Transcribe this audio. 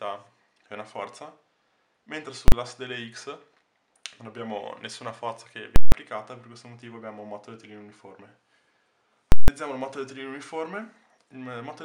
e una forza, mentre sull'asse delle X non abbiamo nessuna forza che viene applicata, per questo motivo abbiamo un moto rettilineo uniforme. Analizziamo il moto rettilineo uniforme, il moto